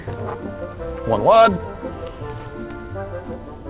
One wad.